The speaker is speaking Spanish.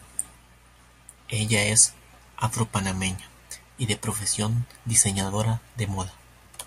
Ella es afro-panameña y de profesión diseñadora de moda.